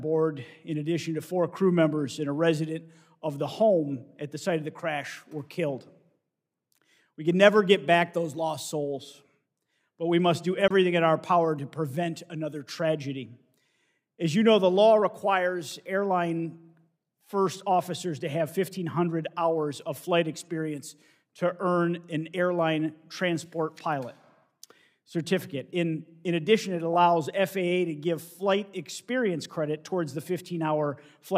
board, in addition to four crew members and a resident of the home at the site of the crash, were killed. We can never get back those lost souls, but we must do everything in our power to prevent another tragedy. As you know, the law requires airline first officers to have 1,500 hours of flight experience to earn an airline transport pilot certificate. In, in addition, it allows FAA to give flight experience credit towards the 15 hour flight